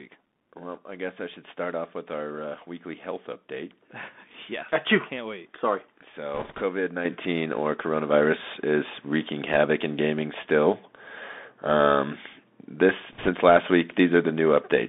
week? Well, I guess I should start off with our uh, weekly health update. yes. Achoo. Can't wait. Sorry. So, COVID 19 or coronavirus is wreaking havoc in gaming still. Um, this, since last week, these are the new updates.